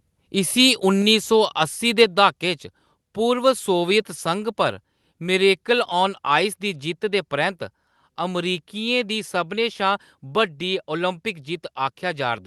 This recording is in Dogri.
इसी उन्नी सौ अस्सी दे द्हाके च पूर्व सोवियत संघ पर "मिरेकल ऑन आइस" दी जित्त दे परैंत्त अमरिकियें दी सभनें शा बड्डी ओलंपिक जित्त आखेआ जा